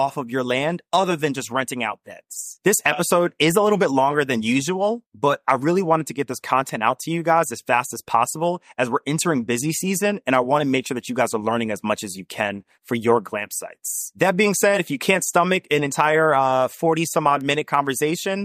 off of your land other than just renting out beds. This episode is a little bit longer than usual, but I really wanted to get this content out to you guys as fast as possible as we're entering busy season. And I want to make sure that you guys are learning as much as you can for your glamp sites. That being said, if you can't stomach an entire uh, 40 some odd minute conversation,